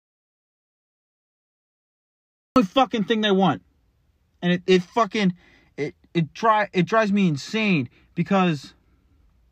only fucking thing they want. And it, it fucking it it try it drives me insane because